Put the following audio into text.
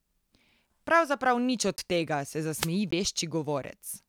Pravzaprav nič od tega, se zasmeji vešči govorec.